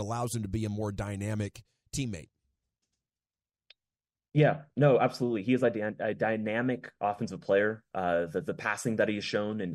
allows him to be a more dynamic teammate. Yeah, no, absolutely. He is a, a dynamic offensive player. Uh, the the passing that he has shown,